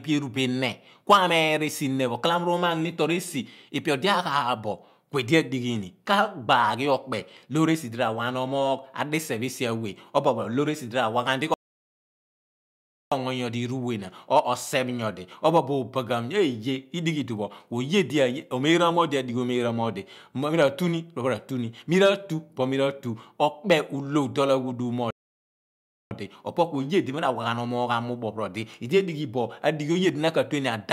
ipe eru bo inne po a ammeera ni esi ene pho tro bo ipe odi aghaap bo etu inne kala moor nu maagh ni yoor di esi ipe odi agaaph bo kue di adighi ni ka baaghi okpe loor esi di ra wha ghen owoogh ghon aduseph esia we loor esi di rawa gha oli ko ong yoodi rughuenian oseph nyooh obo obo obagaan omeraram odi adighi omeeraam odi miratuni po miratuni miratu pho miratu okpe uloo duol aghudom mo odi opo kuo ye dimi rawa ghan owoogh a muuphooph ro di idi edighibo adighi oye di na ka tue ni a